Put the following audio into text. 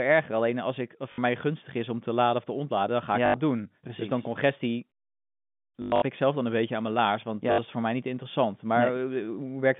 verergeren. Alleen als ik, het voor mij gunstig is om te laden of te ontladen, dan ga ik dat doen. Dus dan congestie lap ik zelf dan een beetje aan mijn laars, want dat is voor mij niet interessant. Maar hoe werkt